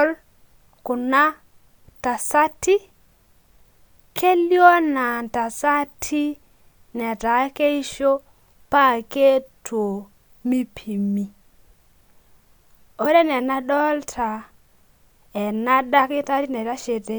kuna tasati kelio enaa inataa keisho paa keetuo mipimi, ore enaa enadolta ena daki tari naitashe